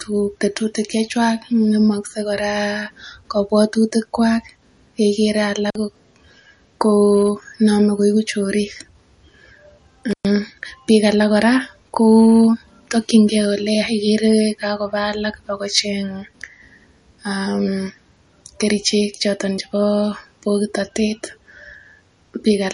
tuguk tetutik chechwak ngemokse kora kobwotutik kwak keker alak konomi koigu chorik biik alak kotokyin kee ele yaa igere kakoba alak bakocheng mmh kerichek choton chepo bokitotet biik